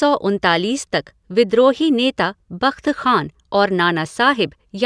सौ उनतालीस तक, विद्रोही नेता बख़्त ख़ान और नाना साहिब